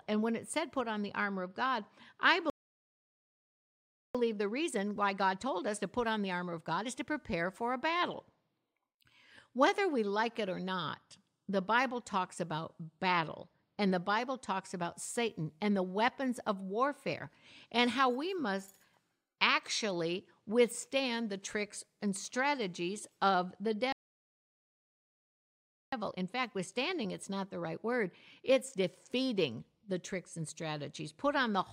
And when it said put on the armor of God, I believe the reason why God told us to put on the armor of God is to prepare for a battle. Whether we like it or not, the Bible talks about battle and the Bible talks about Satan and the weapons of warfare and how we must actually withstand the tricks and strategies of the devil. In fact, withstanding, it's not the right word, it's defeating the tricks and strategies. Put on the